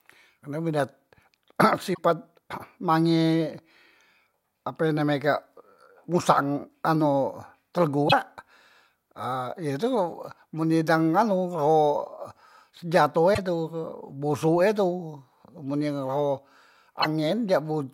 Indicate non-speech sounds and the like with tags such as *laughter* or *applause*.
Nak bidat *noise* sipat mange ape name kak musang anu telegu kak aa ye tu men ye dang anu kleho senjato e tu bosok e tu men ye ngeleho angen jak bontot